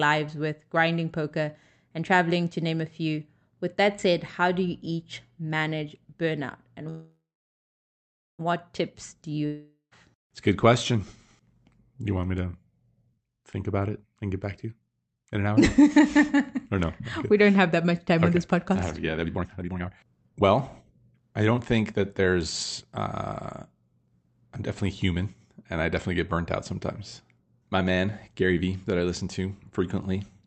lives with grinding poker and traveling, to name a few. With that said, how do you each manage burnout and what tips do you It's a good question. You want me to think about it and get back to you? in an hour? or no? Okay. We don't have that much time okay. on this podcast. Uh, yeah, that would be boring. That'd be boring hour. Well, I don't think that there's. Uh, I'm definitely human, and I definitely get burnt out sometimes. My man Gary Vee, that I listen to frequently,